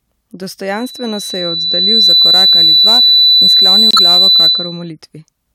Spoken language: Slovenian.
Dostojanstveno se je oddaljil za korak ali dva in sklonil glavo kakor v molitvi.